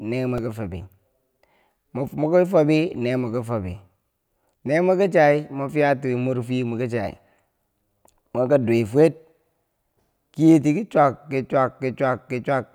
nee mweki fobi mweki fobi neemweki fobi neemweki chai mwe fiyati fo murfwiye mweki chai, mwekidowi fwet kiyeti kichwyak kichwyak kichwyak kichwyak